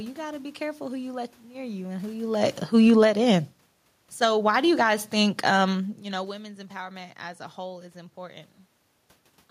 you got to be careful who you let near you and who you let who you let in. So why do you guys think um, you know women's empowerment as a whole is important?